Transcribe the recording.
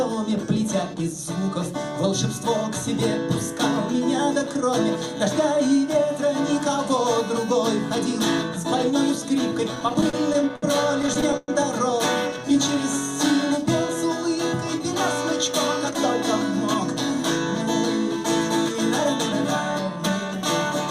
я из звуков волшебство к себе пускал меня до крови Дождя и ветра никого другой ходил с больной скрипкой по пыльным пролежням дорог